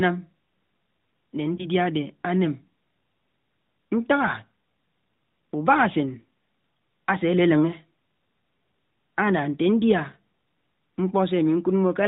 inám ne ndidia ade anem. Ntaka ubákusen ase àleleñge ana nte ñdia ñkpo se ami ñkud mmo